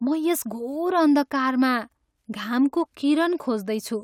म यस घोर अन्धकारमा घामको किरण खोज्दै छु।